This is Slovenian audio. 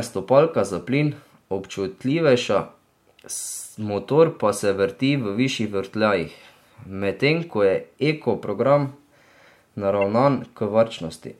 stopalka za plin občutljivejša, motor pa se vrti v višjih vrtljajih, medtem ko je eko program naravnan k varčnosti.